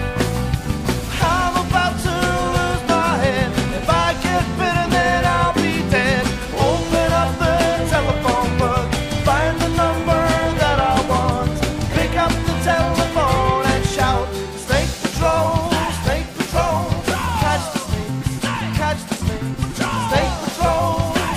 I'm about to lose my head. If I get bitten, then I'll be dead. Open up the telephone book, find the number that I want, pick up the telephone.